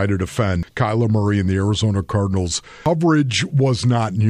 to defend Kyler Murray and the Arizona Cardinals, coverage was not